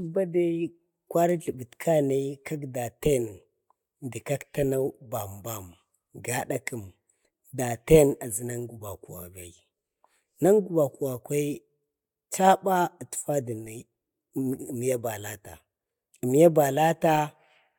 bade kwari jləbət kanai kak daten də kak tanau bambam. gadakəm, daten azu nanguwako bai. nanguwako chaba əlfadən əmya balata. zm'ya balata